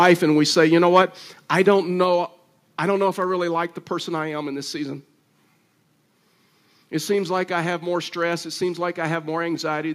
and we say, you know what? I don't know I don't know if I really like the person I am in this season. It seems like I have more stress. It seems like I have more anxiety